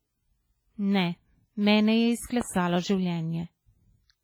Ne, mene je izklesalo življenje.